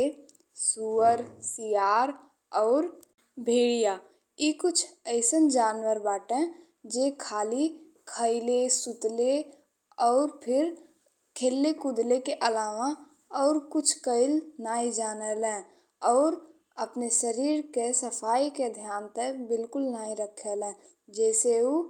सुअर, सियार अउर भेड़िया। ए कुछ अइसन जानवर बाटे जे खाली खइले, सुतले और फिर खेलाले, कुदाले के अलावा और कुछ कइल नाहीं जानेले और अपने शरीर के सफाई के ध्यान बिलकुल नहीं रखेला। जइसे ऊ